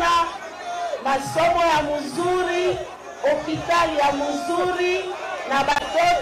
masomo na batoto